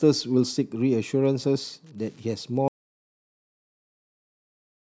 will seek reassurances that has more